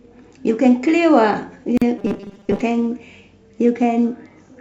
you can clear what you can you can